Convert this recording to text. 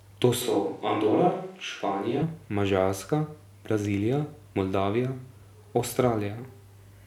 To so Andora, Španija, Madžarska, Brazilija, Moldavija, Avstralija...